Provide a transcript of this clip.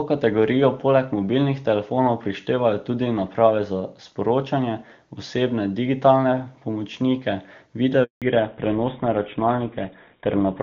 kategorijo poleg mobilnih telefonov prištevajo tudi naprave za sporočanje, osebne digitalne pomočnike, videoigre, prenosne računalnike ter